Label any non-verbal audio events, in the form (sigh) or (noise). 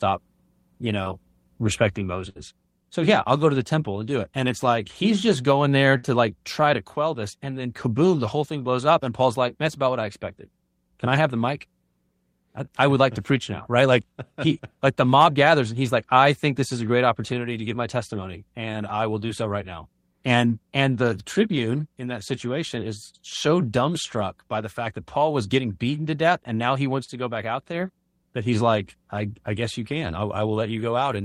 stop, you know, respecting Moses." So yeah, I'll go to the temple and do it. And it's like, he's just going there to like try to quell this. And then kaboom, the whole thing blows up. And Paul's like, that's about what I expected. Can I have the mic? I, would like to preach now, right? Like he, (laughs) like the mob gathers and he's like, I think this is a great opportunity to give my testimony and I will do so right now. And, and the Tribune in that situation is so dumbstruck by the fact that Paul was getting beaten to death and now he wants to go back out there that he's like, I, I guess you can, I, I will let you go out and